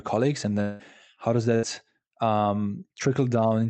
colleagues and how does that um, trickle down